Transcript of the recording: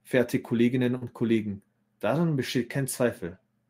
verehrte Kolleginnen und Kollegen, daran besteht kein Zweifel.